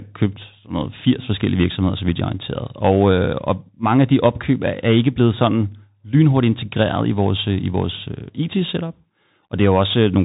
købt sådan noget 80 forskellige virksomheder, så vidt jeg er orienteret. Og, øh, og mange af de opkøb er, er ikke blevet sådan lynhurtigt integreret i vores, øh, i vores øh, IT-setup. Og det er jo også øh, nogle,